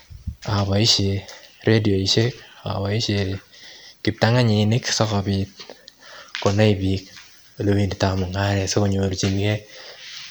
aboishen redioisiek aboishen kiptanganyinik asikobit konai biik alewenditoi mungaret asikonyorchi gee